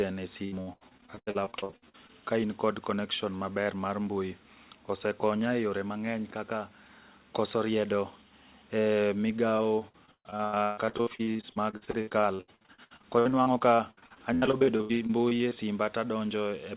e simu kate laptop ka in kod connection maber mar mbui, osekonya e yore mang'eny kaka koso riedo eh migao kata office mag sirikal. Koro inwang'o ka anyalo bedo gi mbui e simba kae tadonjo e